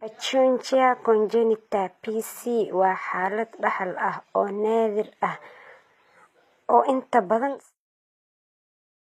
Pachyonychia congenita (PC) waa xaalad dhaxal ah oo naadir ah oo inta badan saameysa ciddiyaha